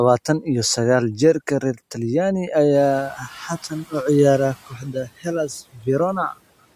Labatan iyo sagal jirka reer Talyaani ayaa haatan u ciyaara kooxda Hellas Verona.